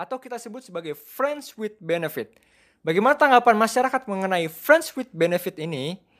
atau kita sebut sebagai Friends with Benefit. Bagaimana tanggapan masyarakat mengenai Friends with Benefit ini?